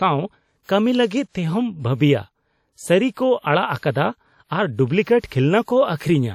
ᱥᱟᱶ ᱠᱟᱹᱢᱤ ᱞᱟᱹᱜᱤᱫ ᱴᱮᱦᱚᱢ ᱵᱷᱟᱹᱵᱤᱭᱟ ᱥᱟᱹᱨᱤ ᱠᱚ ᱟᱲᱟᱜ ᱟᱠᱟᱫᱟ ᱟᱨ ᱰᱩᱵᱞᱤᱠᱮᱴ ᱠᱷᱤᱞᱚᱱᱟ ᱠᱚ ᱟᱹᱠᱷᱨᱤᱧᱟ ᱾